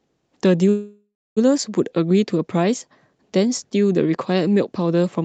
the dealers would agree to a price then steal the required milk powder from